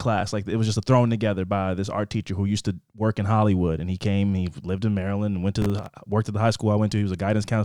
class. Like it was just thrown together by this art teacher who used to work in Hollywood. And he came, he lived in Maryland and went to the, worked at the high school I went to. He was a guidance counselor